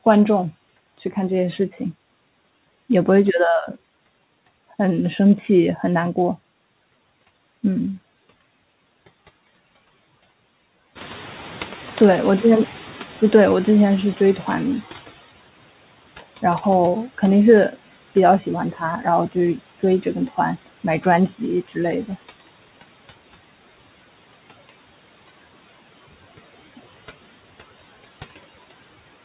观众去看这些事情，也不会觉得很生气很难过。嗯，对，我之前，是对，我之前是追团然后肯定是比较喜欢他，然后就追这个团买专辑之类的。